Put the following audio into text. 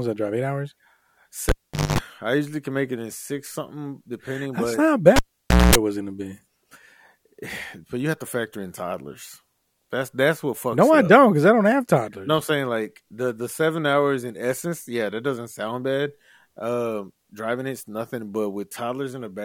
does that drive? Eight hours? Seven. I usually can make it in six something, depending. That's but, not bad it was gonna be. But you have to factor in toddlers. That's that's what fucks. No, I up. don't, because I don't have toddlers. No, I'm saying like the the seven hours in essence, yeah, that doesn't sound bad. Um, driving it's nothing but with toddlers in the back